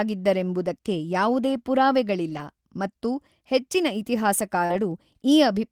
ಗ್ರೀಕರಾಗಿದ್ದರೆಂಬುದಕ್ಕೆ ಯಾವುದೇ ಪುರಾವೆಗಳಿಲ್ಲ ಮತ್ತು ಹೆಚ್ಚಿನ ಇತಿಹಾಸಕಾರರು ಈ